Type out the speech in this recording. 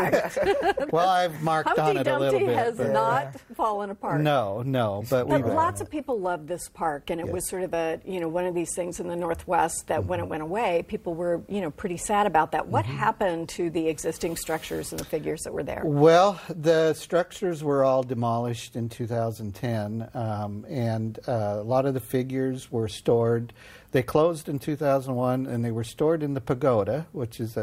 well, I've marked Humpty on it Dumpty a little bit. Humpty Dumpty has not fallen apart. No, no, but, but lots of people loved this park, and it yes. was sort of a you know one of these things in the Northwest that mm -hmm. when it mm-hmm. went away, people were you know pretty sad about that. What mm -hmm. happened to the existing structures and the figures that were there? Well, the structures were all demolished in 2010, um, and uh, a lot of the figures were stored. They closed in 2001 and they were stored in the pagoda, which is